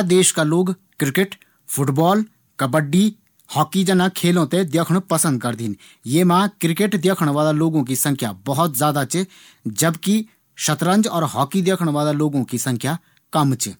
देश का लोग क्रिकेट, फुटबॉल, कब्बड्डी और हॉकी जना खेलों थें देख्णु पसंद करदिन। क्रिकेट देखणा वालों की संख्या सबसे ज्यादा जबकि शतरंज और हॉकी देखणा वालों की संख्या कम च।